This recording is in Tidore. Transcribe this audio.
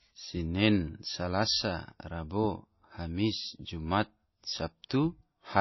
Senen, salasa, rabo, hamis, jumat, sabtu, ahad